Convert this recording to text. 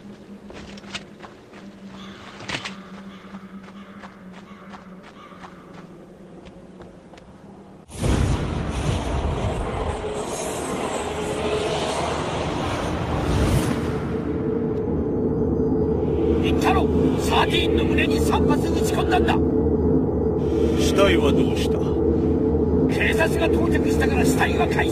ティ13の胸に3発撃ち込んだんだ死体はどうした警察が到着したから死体は回